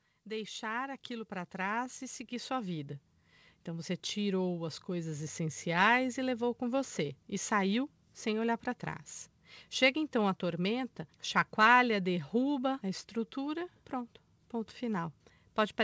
deixar aquilo para trás e seguir sua vida. Então, você tirou as coisas essenciais e levou com você, e saiu sem olhar para trás. Chega então a tormenta, chacoalha, derruba a estrutura, pronto, ponto final. Pode